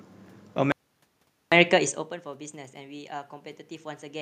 America is open for business and we are competitive once